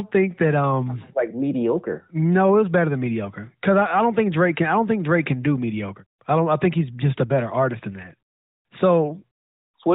think that um like mediocre. No, it was better than mediocre because I, I, don't think Drake can. I don't think Drake can do mediocre. I don't. I think he's just a better artist than that. So, so what's